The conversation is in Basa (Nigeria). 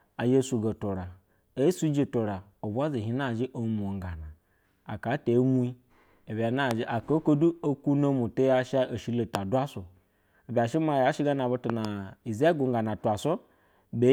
ezhe osu go eatu e suji tura ubwa wi nazha omo nga na aha ata emure ibe nazhi aka di okure tiya asha ashilo ta dwa suo eshi yashe ma gana butu na izheyu tasu be